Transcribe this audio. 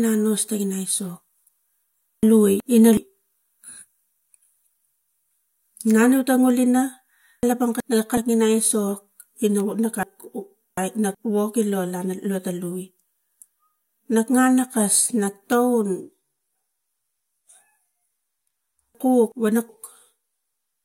ga ngas tiga aisok ina lui, no lu tama gina ina kalapang kak ina aisok ina nu ka aitna wok ina langen no ta lui. Mot na nakas na toun wana kuk